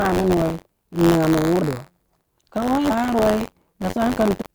amin wei in ninga mun wurei doh ka woi ari wei basan kin